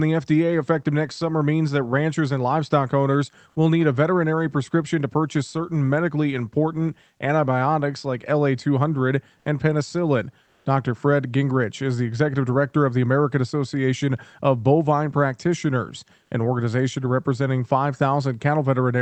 the FDA effective next summer means that ranchers and livestock owners will need a veterinary prescription to purchase certain medically important antibiotics like LA200 and penicillin. Dr. Fred Gingrich is the executive director of the American Association of Bovine Practitioners, an organization representing 5,000 cattle